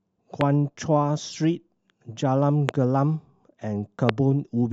Guan Chuan Street Jalan Gelam and Kebun